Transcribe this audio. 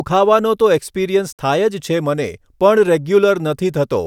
દુઃખાવાનું તો એક્સપિરિયન્સ થાય જ છે પણ રેગ્યુલર નથી થતો